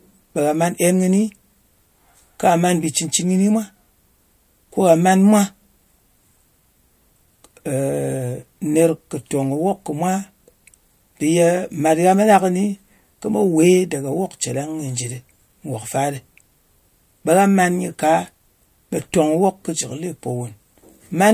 ɓe ghà man en kɨni, ka man mbi cɨn-cɨn kɨni mwa. Ko gha man mwa ner kɨ tòng wok kɨ mwa. Mpì ye màt gha me la kɨni kɨ met wè dàgà wok cè ɗang ko nyɨ jɨ ɗɨ, nwòk fa ɗɨ. Ɓe a man nyɨ ka, ɓe tòng wok kɨ jɨ kɨ lepo nwùn. Man